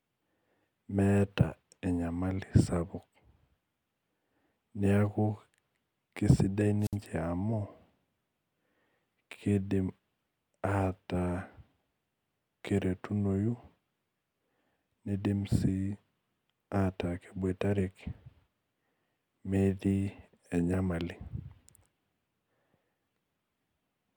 meeta enyemali sapuk neaku kesidai ninche amu kidim ata akeretunoyu nidim ataa keboitareki metii enyamali .